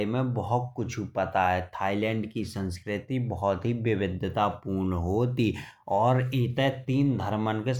में बहुत कुछु पता है। थाईलैंड की संस्कृति बहुत ही विविधतापूर्ण होती इत्ते पे तीन धर्मन को